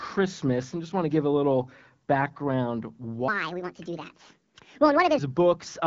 Christmas. And just want to give a little background why we want to do that. Well, in one of his books,